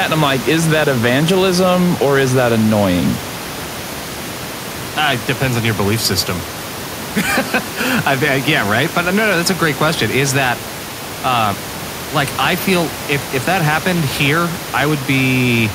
and I'm like, is that evangelism or is that annoying? Uh, it depends on your belief system. I, yeah, right. But uh, no, no, that's a great question. Is that, um, like I feel if if that happened here, I would be